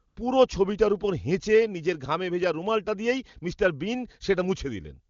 পুরো ছবিটার ওপর হেঁচে নিজের ঘামে ভেজা রুমালটা দিয়েই মিস্টার বিন সেটা মুছে দিলেন।